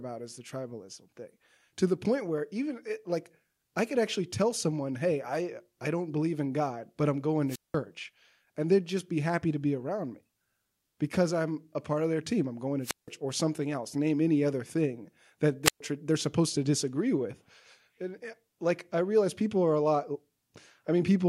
about is the tribalism thing to the point where even it, like I could actually tell someone, "Hey, I I don't believe in God, but I'm going church." And they'd just be happy to be around me because I'm a part of their team. I'm going to church or something else. Name any other thing that tr- they're supposed to disagree with. And it, eh, like I realize people are a lot I mean, people